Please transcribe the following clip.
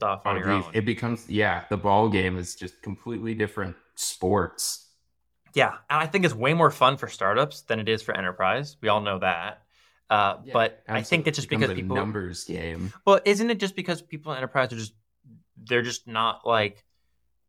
stuff on oh, your geez. own. It becomes yeah, the ball game is just completely different sports. Yeah, and I think it's way more fun for startups than it is for enterprise. We all know that. Uh, yeah, but absolutely. I think it's just it because people numbers game. Well, isn't it just because people in enterprise are just they're just not like